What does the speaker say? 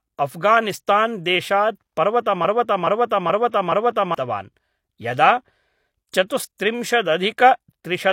अफ़गानिस्तान् देशात् पर्वतमार्गेण प्राप्तवान्, यदा चतुस्त्रिंशदधिकत्रिशतोत्तरएकसहस्रतमे